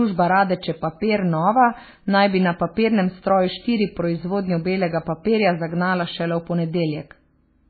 Družba Radeče papir nova naj bi na papirnem stroju štiri proizvodnjo belega papirja zagnala šele v ponedeljek.